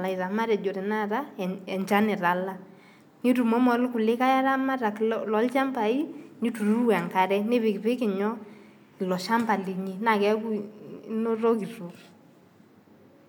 matejo tanakata enchan etala nitumomo orkulikai aramatak lolchambai niturruru enkare nipikipiki nyoo ilo shamba linyi naa keeku inotokitio.